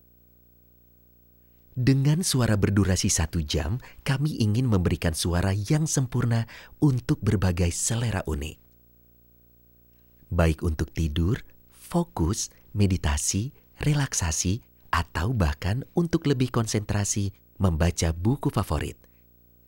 Dengan suara berdurasi satu jam, kami ingin memberikan suara yang sempurna untuk berbagai selera unik. Baik untuk tidur, fokus, meditasi, relaksasi, atau bahkan untuk lebih konsentrasi membaca buku favorit.